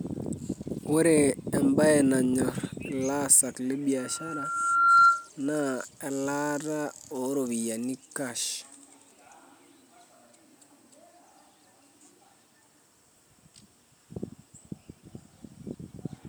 Ore embae nanyor ilaasak lebiashara naa elaataa oropiyiani cash.